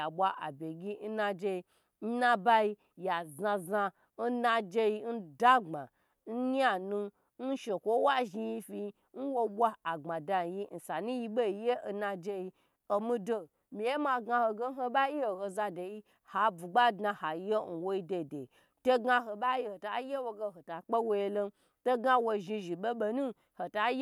ya bwa abe gyi na jeyi nnabayi ya zaza naje yi ndagbma oyan nshe kwoyi nwa zhi yifi nwo bwa agbmada yi sanu yi be yenajeyi omido miye maga ho ge nho be ye nho zado yi labugba da ha ye nwoye dedeyi toge ho ba hota yewo ge hota kpewo yelon toga wo zhi zhi be benu ho ta ye